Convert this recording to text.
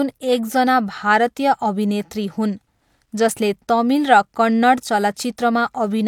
एकजना भारतीय अभिनेत्री हुन् जसले तमिल र कन्नड चलचित्रमा अभिनय